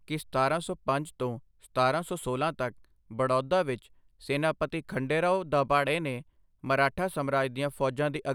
ਕਿ ਸਤਾਰਾਂ ਸੌ ਪੰਜ ਤੋਂ ਸਤਾਰਾਂ ਸੌ ਸੋਲਾਂ ਤੱਕ, ਬੜੌਦਾ ਵਿੱਚ ਸੇਨਾਪਤੀ ਖੰਡੇਰਾਓ ਦਾਭਾੜੇ ਨੇ ਮਰਾਠਾ ਸਾਮਰਾਜ ਦੀਆਂ ਫੌਜਾਂ ਦੀ